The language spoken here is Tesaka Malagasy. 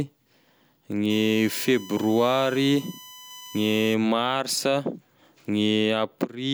gne febroary, gne marsa, gne aprily,